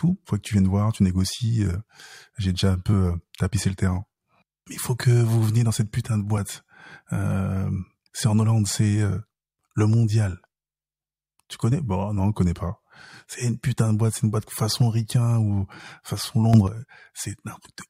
tout. Faut que tu viennes voir, tu négocies. Euh. J'ai déjà un peu tapissé le terrain. Mais il faut que vous veniez dans cette putain de boîte. c'est en Hollande, c'est le mondial. Tu connais Bon, bah, non, on connaît pas. C'est une putain de boîte, c'est une boîte façon ricain ou façon Londres. C'est un truc de